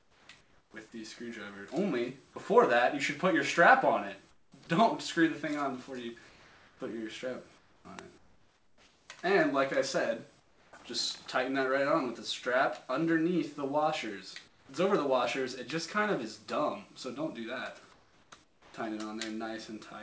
with the screwdriver. Only before that, you should put your strap on it. Don't screw the thing on before you put your strap on it. And like I said, just tighten that right on with the strap underneath the washers. If it's over the washers, it just kind of is dumb, so don't do that. Tighten it on there nice and tight